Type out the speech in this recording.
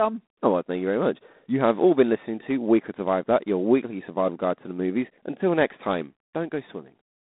dumb. Oh, well, thank you very much. You have all been listening to We Could Survive That, your weekly survival guide to the movies. Until next time, don't go swimming